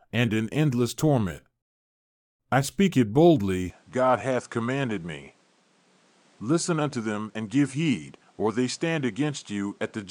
and an endless torment. I speak it boldly, God hath commanded me. Listen unto them and give heed, or they stand against you at the